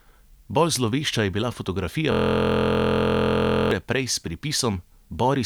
Bolj zlovešča je bila fotografija ure prej s pripisom: "Bori